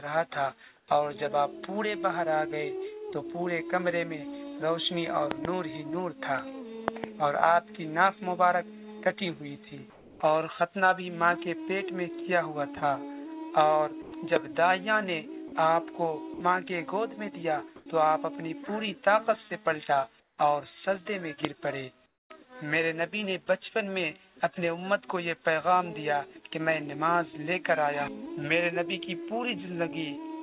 रहा था और जब आप पूरे बाहर आ गए तो पूरे कमरे में रोशनी और नूर ही नूर था और आपकी नाफ मुबारक कटी हुई थी और खतना भी माँ के पेट में किया हुआ था और जब दाइया ने आपको माँ के गोद में दिया तो आप अपनी पूरी ताकत से पलटा और सजदे में गिर पड़े मेरे नबी ने बचपन में अपने उम्मत को ये पैगाम दिया कि मैं नमाज लेकर आया मेरे नबी की पूरी जिंदगी